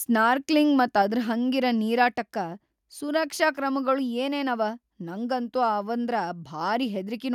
Snorkelling ಮತ್‌ ಅದ್ರಹಂಗಿರ ನೀರಾಟಕ್ಕ ಸುರಕ್ಷಾ ಕ್ರಮಗೊಳ್ ಏನೇನವ? ನಂಗಂತೂ ಅವಂದ್ರ ಭಾರೀ ಹೆದ್ರಿಕಿ